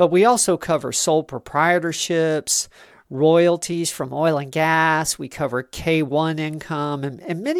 but we also cover sole proprietorships, royalties from oil and gas. We cover K 1 income and, and, many